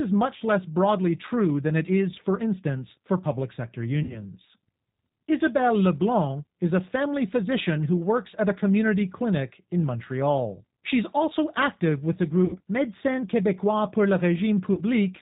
is much less broadly true than it is, for instance, for public sector unions. Isabelle Leblanc is a family physician who works at a community clinic in Montreal. She's also active with the group Médecins Québécois pour le Régime Public,